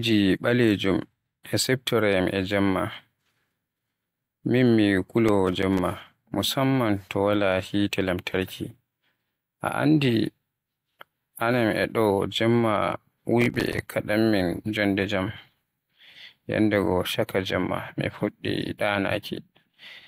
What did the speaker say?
ɓalejum e siftoroyam e Jemma. Min mi kolowo Jemma, musamman to wala hite lamtarki, a anndi amen do e Jemma wuyɓe e kaɗan min jonde jaam. Yandego chaaka Jemma mi fuɗɗi ɗanaaki,